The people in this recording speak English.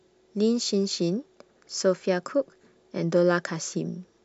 Lin Hsin Hsin Sophia Cooke and Dollah Kassim